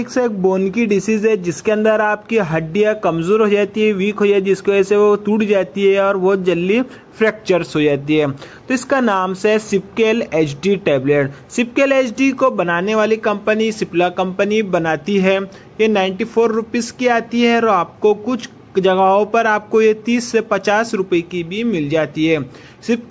एक बोन की डिसीज़ है जिसके अंदर आपकी हड्डियाँ कमज़ोर हो जाती है वीक हो जाती है जिसकी वजह से वो टूट जाती है और बहुत जल्दी फ्रैक्चर्स हो जाती है तो इसका नाम से Cipcal H D tablet Cipcal H D को बनाने वाली कंपनी सिपला कंपनी बनाती है ये नाइन्टी फोर रुपीज़ की आती है और आपको कुछ जगहों पर आपको ये तीस से पचास रुपए की भी मिल जाती है सिपकेल